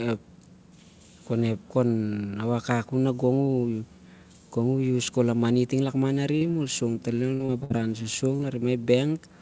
Khon awakak u na gong u- basi khol a mani ting lakman arim. Ep baran so'song tari. larmana ep beng